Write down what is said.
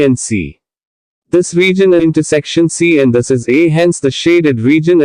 and C. This region is intersection C and this is A hence the shaded region